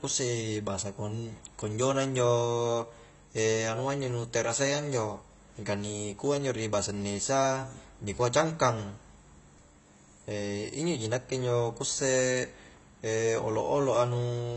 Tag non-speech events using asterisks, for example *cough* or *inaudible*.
ku isse i bahasa konjo na injo *hesitation* anua injo nu terasa iya injo, mingka nikua injo ri basa indonesia nikua cangkang *hesitation* injo ji nakke injo ku usse *hesitation* olo'-olo' a nu